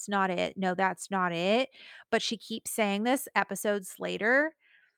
not it, no, that's not it, but she keeps saying this episodes later,